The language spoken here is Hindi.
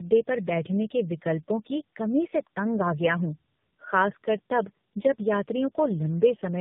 अड्डे पर बैठने के विकल्पों की कमी से तंग आ गया हूँ, खासकर तब जब यात्रियों को लम्बे समय